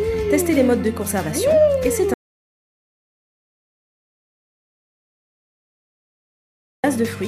testé les modes de conservation, et c'est base de fruits